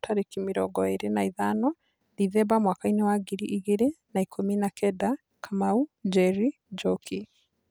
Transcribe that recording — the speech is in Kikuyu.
tarĩki mĩrongo ĩrĩ na ithano ndithemba mwakainĩ wa ngiri igĩrĩ na ikũmi na kenda Kamau, Njeri, Njoki.